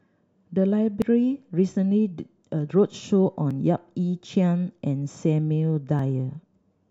the library recently did a roadshow on Yap Ee Chian and Samuel Dyer